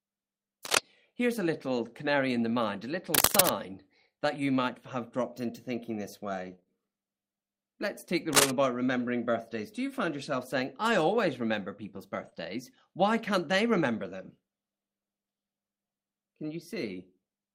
here's a little canary in the mind, a little sign that you might have dropped into thinking this way. Let's take the rule about remembering birthdays. Do you find yourself saying, I always remember people's birthdays? Why can't they remember them? Can you see?